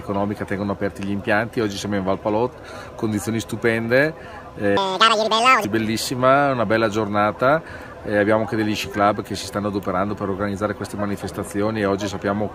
antieconomica tengono aperti gli impianti. Oggi siamo in Val Palotto, condizioni stupende, eh, gara ieri bella, oggi bellissima, una bella giornata e abbiamo anche degli sci club che si stanno adoperando per organizzare queste manifestazioni e oggi sappiamo